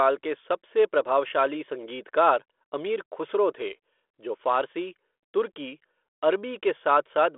काल के सबसे प्रभावशाली संगीतकार अमीर खुसरो थे, जो फ़ारसी, तुर्की, अरबी के साथ साथ